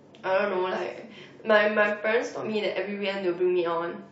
I don't know like my my parents told me that every weekend they will bring me out one